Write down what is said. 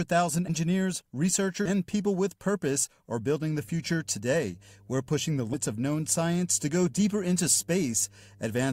200,000 engineers, researchers, and people with purpose are building the future today. We're pushing the limits of known science to go deeper into space, advance